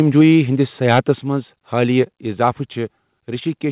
جویی ہندِس سیاحتس منز حالیہ اضافہٕ چھےٚ رشی